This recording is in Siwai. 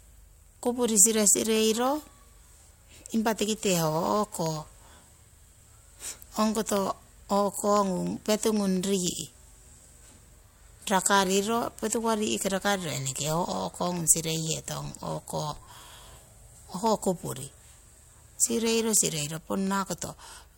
kupuri siresirero. Impa tikite ho o'ko ongkoto petungung rii' rakariro rii'ki rakarro ho o'ko sireihetong. kupuri sirei sireiro koto